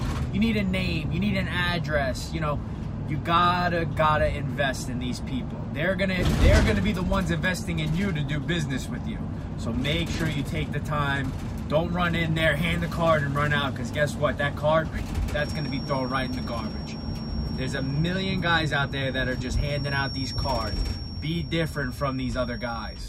a you need a name, you need an address. You know you gotta gotta invest in these people they're gonna they're gonna be the ones investing in you to do business with you so make sure you take the time don't run in there hand the card and run out because guess what that card that's gonna be thrown right in the garbage there's a million guys out there that are just handing out these cards be different from these other guys